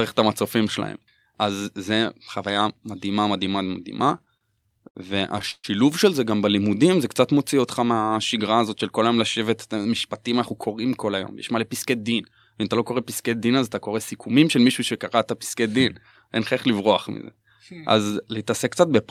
את המצופים שלהם. אז זה חוויה מדהימה, מדהימה, מדהימה. והשילוב של זה גם בלימודים, זה קצת מוציא אותך מהשגרה הזאת של כל היום לשבת, משפטים אנחנו קוראים כל היום, יש מה לפסקי דין. אם אתה לא קורא פסקי דין אז אתה קורא סיכומים של מישהו שקרא את הפסקי דין, אין לך איך לברוח מזה. כן. אז להתעסק קצת